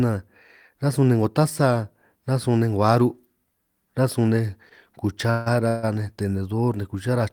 ránj sun nej 'ngo tasa, ránj sun nej 'ngo aru' nej, ránj sun nej kuchara nej, tenedor nej, kuchara